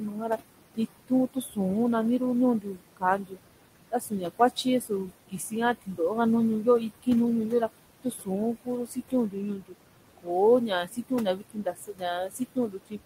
ha´ra itu´n tú´su nani ru ñu´untiu ka´a ntiu a´su ña kuatyi a´su kisi kla tinto´o ha nu ñu´yo iki´n nu ñu´yo ra tu´sun kuru sitiu ntiu ñuu ntiu kò´o ña sitiuna viti nta sña sitiuntiu tyi